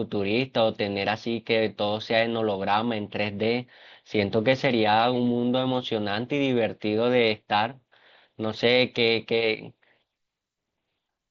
futurista o tener así que todo sea en holograma, en 3D Siento que sería un mundo emocionante y divertido de estar. No sé qué, qué,